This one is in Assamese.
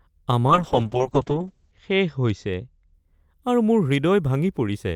আমাৰ সম্পৰ্কটো শেষ হৈছে আৰু মোৰ হৃদয় ভাঙি পৰিছে।